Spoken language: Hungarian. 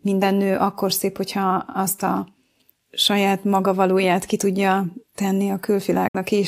minden nő akkor szép, hogyha azt a saját maga valóját ki tudja tenni a külvilágnak, és